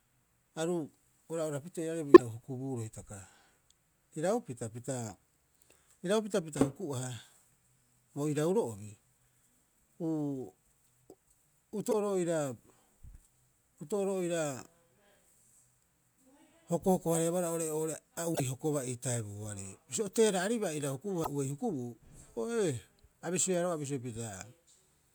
ora'ora pitee oiraarei irau hukubuuro hitaka. Iraupita pita iraupita pita huku'aha bo irauro'obi uu, uto'oro oira, uto'oro oira, hokohoko- harebohara oo'ore oo'ore a uei hokobaa iitaibuoarei. Bisio o teera'aribaa irau hukubuu uei hukubuu, ooee, a bisioea roga'a bisio pita